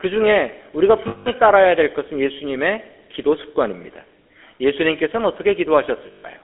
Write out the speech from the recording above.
그 중에 우리가 분명히 따라야 될 것은 예수님의 기도 습관입니다. 예수님께서는 어떻게 기도하셨을까요?